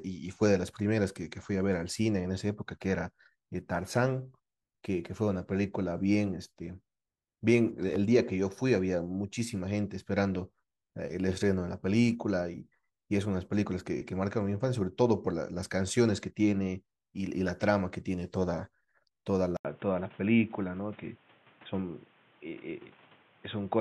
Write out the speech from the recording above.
y, y fue de las primeras que, que fui a ver al cine en esa época, que era eh, Tarzán, que, que fue una película bien, este, bien, e, el día que yo fui había muchísima gente esperando eh, el estreno de la película y, y es una de las películas que, que marcaron mi infancia, sobre todo por la- las canciones que tiene y, y la trama que tiene toda toda la, todas las películas, ¿no? Que son, eh, eh, son